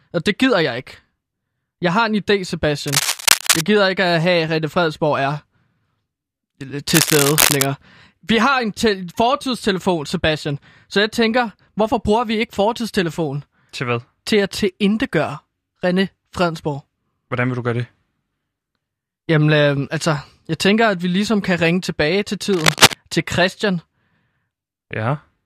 Og det gider jeg ikke. Jeg har en idé, Sebastian. Jeg gider ikke at have, at Rette Fredsborg er øh, til stede længere vi har en te- fortidstelefon, Sebastian. Så jeg tænker, hvorfor bruger vi ikke fortidstelefonen? Til hvad? Til at tilindegøre René Fredensborg. Hvordan vil du gøre det? Jamen, øh, altså, jeg tænker, at vi ligesom kan ringe tilbage til tiden, til Christian. Ja.